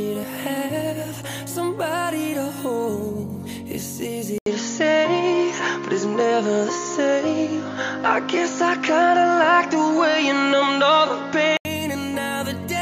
to have, somebody to hold It's easy to say but it's never the same I guess I kinda like the way you numbed all the pain And now the